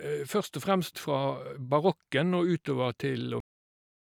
Først og fremst fra barokken og utover til og